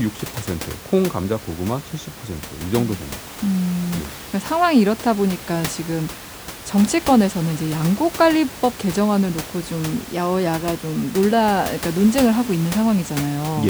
60%, 콩, 감자, 고구마 70%이 정도 됩니다. 음, 예. 그러니까 상황이 이렇다 보니까 지금 정치권에서는 이제 양곡관리법 개정안을 놓고 좀 야어야가 좀 논라 그러니까 논쟁을 하고 있는 상황이잖아요.